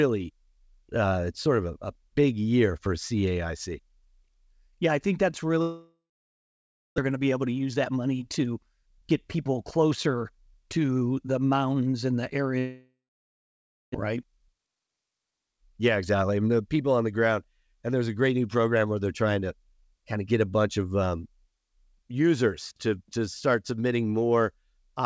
really, uh, it's sort of a, a big year for CAIC. Yeah, I think that's really going to be able to use that money to get people closer to the mountains and the areas right? Yeah, exactly. I mean, the people on the ground, and there's a great new program where they're trying to kind of get a bunch of um, users to to start submitting more